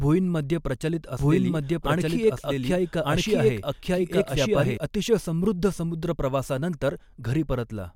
भुईंमध्ये प्रचलित असलेली आणखी एक आख्यायिका अशी आहे की एक व्यापारी अतिशय समृद्ध समुद्रप्रवासानंतर घरी परतला.